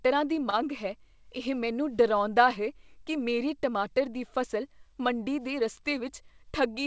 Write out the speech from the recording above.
ਦੀ ਮੰਗ ਹੈ, ਇਹ ਮੈਨੂੰ ਡਰਾਉਂਦਾ ਹੈ ਕੀ ਮੇਰੀ ਟਮਾਟਰ ਦੀ ਫ਼ਸਲ ਮੰਡੀ ਦੇ ਰਸਤੇ ਵਿੱਚ ਠੱਗੀ